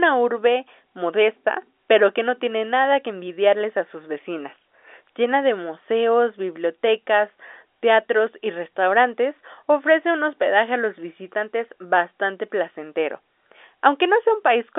urbe modesta, pero que no tiene nada que envidiarles a sus vecinas llena de museos, bibliotecas, teatros y restaurantes ofrece un hospedaje a los visitantes bastante placentero. Aunque no sea un país con